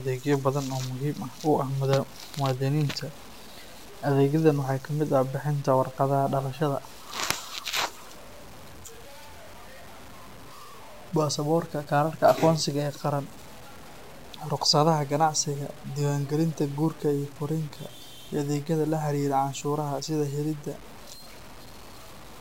adeegyo badan oo muhiim u ah muwaadiniinta. Adeegyadan waxaa ka mid ah bixinta warqadaha dhalashada, baasaboorka, kaararka aqoonsiga ee qaran, rukhsadaha ganacsiga, diiwaangelinta guurka iyo furriinka, iyo adeegyada la xiriira canshuuraha sida helidda